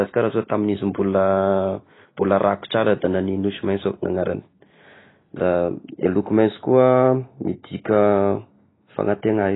Madagasikara zao tamy izy mbola mbola rakitra ala da nagnihy nosy mainso ako ny agnarany, da i loko mainso koa midika fanategna